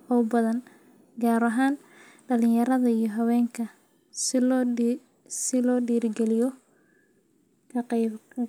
oo badan, gaar ahaan dhalinyarada iyo haweenka, si loo dhiirrigeliyo ka qaybgalka